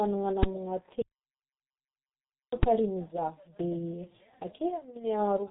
magnagna namagna telo minkarigny zaho, ake amin'ny roap-